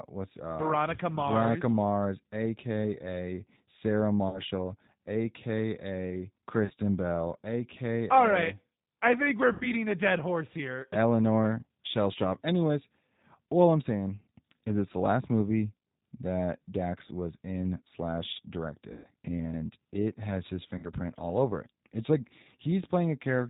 what's uh Veronica Mars. Veronica Mars, aka Sarah Marshall, aka Kristen Bell, aka All right. I think we're beating a dead horse here. Eleanor Shellstrop. Anyways, all I'm saying is it's the last movie that Dax was in slash directed, and it has his fingerprint all over it. It's like he's playing a